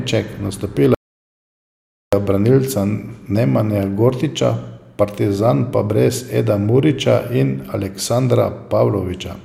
nastopila branilca Nemanje Gordića, Partizan pa brez Eda Murića in Aleksandra Pavlovića.